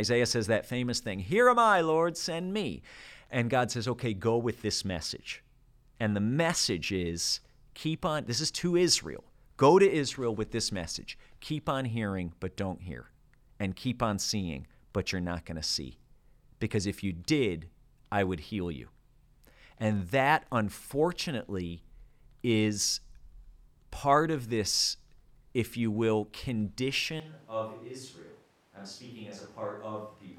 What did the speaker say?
Isaiah says that famous thing, "Here am I, Lord, send me." And God says, "Okay, go with this message." And the message is keep on this is to Israel. Go to Israel with this message. Keep on hearing but don't hear. And keep on seeing but you're not going to see because if you did, I would heal you. And that, unfortunately, is part of this, if you will, condition of Israel. I'm speaking as a part of the people